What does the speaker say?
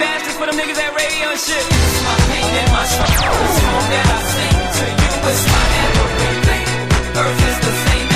bastards for them niggas that radio and shit. This is my pain and my struggle. The song that I sing.